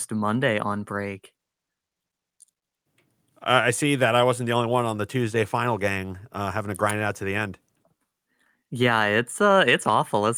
Monday on break I see that I wasn't the only one on the Tuesday final gang uh, having to grind it out to the end. Yeah, it's uh, it's awful, isn't